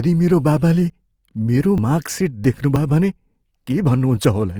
यदि मेरो बाबाले मेरो मार्कसिट देख्नुभयो भने के भन्नुहुन्छ होला